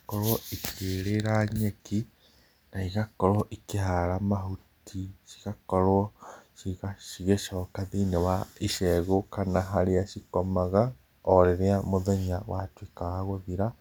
igakorwo ikĩrĩra nyeki, na igakorwo ikĩhara mahũti, cigakorwo cigĩcoka thĩinie wa icegũ kana harĩa cikomaga, orĩrĩa mũthenya watuĩka wa gũthira,